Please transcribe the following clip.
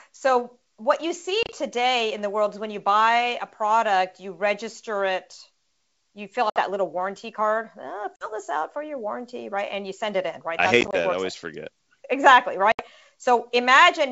So what you see today in the world is when you buy a product, you register it, you fill out that little warranty card. Oh, this out for your warranty, right? And you send it in, right? That's I hate that. I always forget. Exactly, right? So imagine